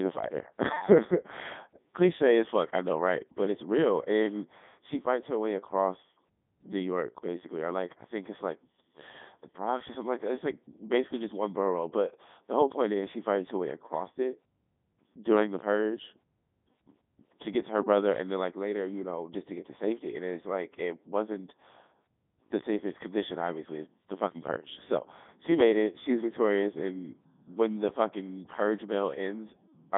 a fighter. Cliche as fuck, I know, right? But it's real. And she fights her way across New York, basically, or like, I think it's like the Bronx or something like that. It's like basically just one borough. But the whole point is she fights her way across it during the purge to get to her brother and then like later, you know, just to get to safety. And it's like it wasn't the safest condition, obviously, is the fucking purge. So she made it. She was victorious. And when the fucking purge bell ends,